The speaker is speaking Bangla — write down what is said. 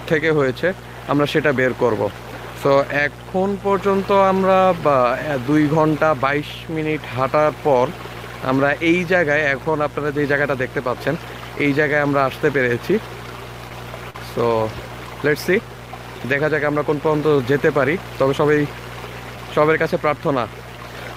থেকে হয়েছে আমরা সেটা বের করব। সো এখন পর্যন্ত আমরা দুই ঘন্টা ২২ মিনিট হাঁটার পর আমরা এই জায়গায় এখন আপনারা যে জায়গাটা দেখতে পাচ্ছেন এই জায়গায় আমরা আসতে পেরেছি সো লেটস সি দেখা যাক আমরা কোন পর্যন্ত যেতে পারি তবে সবাই সবের কাছে প্রার্থনা